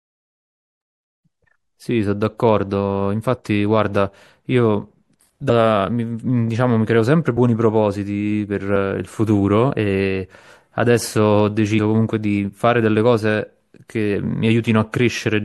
Sì, sono d'accordo. Infatti, guarda, io da- mi, mi- diciamo, mi creo sempre buoni propositi per eh, il futuro e adesso ho deciso comunque di fare delle cose che mi aiutino a crescere